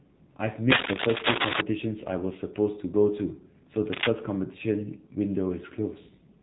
I've missed the first two competitions I was supposed to go to so the first competition window is closed